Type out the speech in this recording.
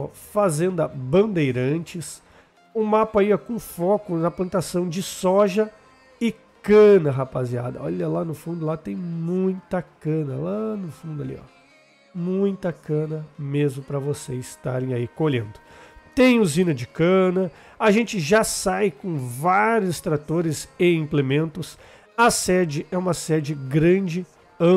ó. Fazenda Bandeirantes. Um mapa aí ó, com foco na plantação de soja e cana, rapaziada. Olha lá no fundo, lá tem muita cana. Lá no fundo ali, ó. Muita cana mesmo para vocês estarem aí colhendo tem usina de cana, a gente já sai com vários tratores e implementos. A sede é uma sede grande,